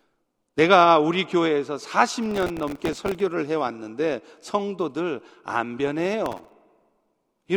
내가 우리 교회에서 40년 넘게 설교를 해왔는데 성도들 안 변해요.